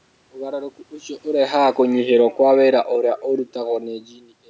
Ũgarũrũku ũcio ũrehaga kũnyihĩrũo kwa wĩra ũrĩa ũrutagwo nĩ jini